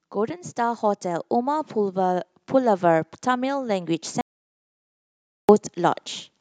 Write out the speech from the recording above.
Golden Star Hotel Umar Pulaver Pulavar Tamil Language Centre Coast Lodge